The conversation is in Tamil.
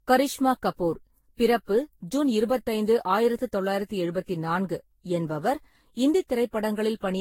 கரிஷ்மா கபூர் (பிறப்பு ஜூன் இருபத்தைந்து, ஆயிரத்து தொள்ளாயிரத்து எழுபத்தி நான்கு) என்பவர் இந்தித் திரைப்படங்களில்